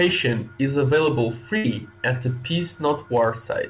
Occupation" is available free at the Peace Not War site.